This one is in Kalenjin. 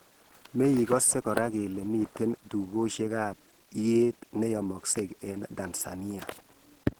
meigasee kora kole miten tugosiek ap ieet neyamakseng en Tanzania